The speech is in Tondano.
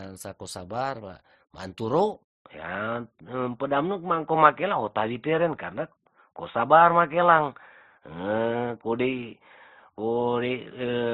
sako sabar maanturu ya pedamnuk ma angko makela otawi teren karna ko sabar makelang kodi.